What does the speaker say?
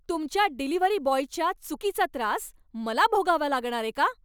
तुमच्या डिलिव्हरी बॉयच्या चुकीचा त्रास मला भोगावा लागणारे का?